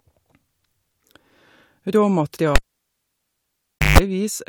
Råmaterialet vis